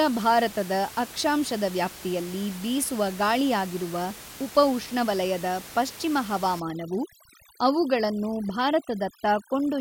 ಭಾರತದ ಅಕ್ಷಾಂಶದ ವ್ಯಾಪ್ತಿಯಲ್ಲಿ ಬೀಸುವ ಗಾಳಿಯಾಗಿರುವ ಉಪಉಷ್ಣವಲಯದ ಪಶ್ಚಿಮ ಹವಾಮಾನವು ಅವುಗಳನ್ನು ಭಾರತದತ್ತ